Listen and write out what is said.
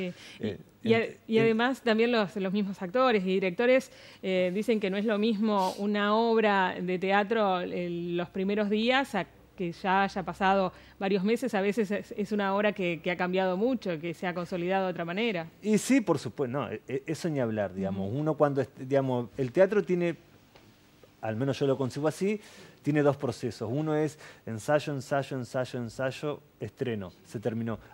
Sí, y, eh, además también los, mismos actores y directores eh, dicen que no es lo mismo una obra de teatro los primeros días que ya haya pasado varios meses, a veces es, una obra que, ha cambiado mucho, que se ha consolidado de otra manera. Y sí, por supuesto, no, e, e, eso ni hablar, digamos. Uno cuando, digamos, el teatro tiene, al menos yo lo consigo así, tiene dos procesos. Uno es ensayo, ensayo, ensayo, ensayo, estreno, se terminó.